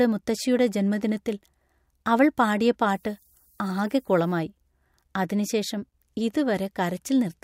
മുത്തശ്ശിയുടെ ജന്മദിനത്തിൽ അവൾ പാടിയ പാട്ട് ആകെ കുളമായി; അതിനുശേഷം ഇതുവരെ കരച്ചിൽ